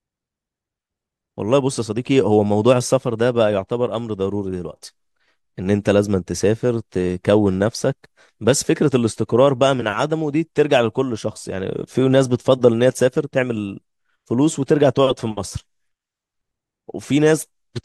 والله بص يا صديقي هو موضوع السفر ده بقى يعتبر أمر ضروري دلوقتي إن أنت لازم تسافر تكون نفسك بس فكرة الاستقرار بقى من عدمه دي ترجع لكل شخص يعني في ناس بتفضل إن هي تسافر تعمل فلوس وترجع تقعد في مصر وفي ناس